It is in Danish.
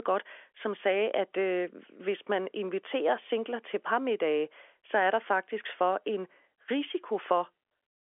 godt, som sagde, at øh, hvis man inviterer singler til parmiddage, så er der faktisk for en risiko for,